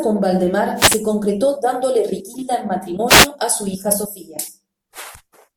con Valdemar se concretó dándole Riquilda en matrimonio a su hija Sofía.